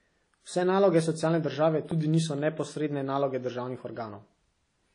Vse naloge socialne države tudi niso neposredne naloge državnih organov.